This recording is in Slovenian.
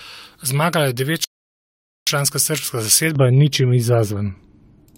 Zmagala je devetčlanska srbska zasedba Ničim izazvan.